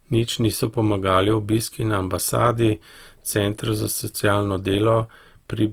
Nič niso pomagali obiski na ambasadi, centru za socialno delo, pri